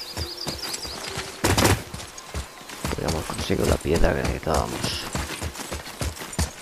Habíamos conseguido la piedra que necesitábamos.